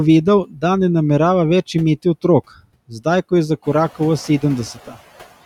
povedal, da ne namerava več imeti otrok, zdaj ko je zakorakal v sedemdeseta.